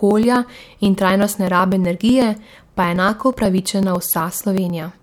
okolja in trajnostne rabe energije pa je enako upravičena vsa Slovenija.